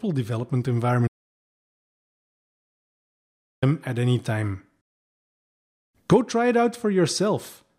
development environments them at any time. Go try it out for yourself.